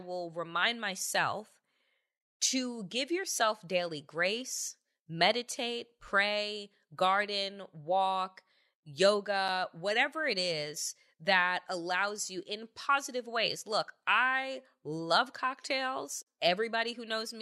will remind myself to give yourself daily grace, meditate, pray, garden, walk, yoga, whatever it is that allows you in positive ways. Look, I love cocktails. Everybody who knows me